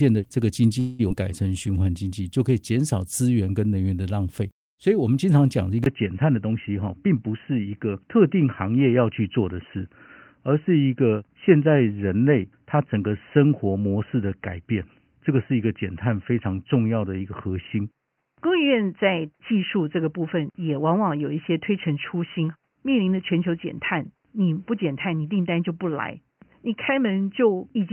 线的这个经济，我改成循环经济，就可以减少资源跟能源的浪费。所以，我们经常讲的一个减碳的东西，哈，并不是一个特定行业要去做的事，而是一个现在人类他整个生活模式的改变，这个是一个减碳非常重要的一个核心。工业院在技术这个部分也往往有一些推陈出新，面临的全球减碳，你不减碳，你订单就不来，你开门就已经